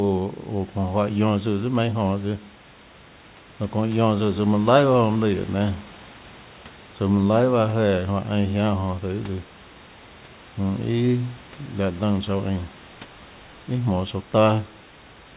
søã manã laihà bahâ jéã ninã juáhã einã jiánâ jonå zøhê tsøã íà láhã lùnã tsouã eínã íà jmonå tsouã taâ